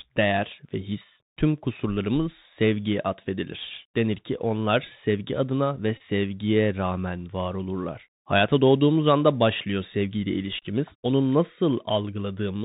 değer ve his. Tüm kusurlarımız sevgiye atfedilir. Denir ki onlar sevgi adına ve sevgiye rağmen var olurlar. Hayata doğduğumuz anda başlıyor sevgiyle ilişkimiz. Onu nasıl algıladığımız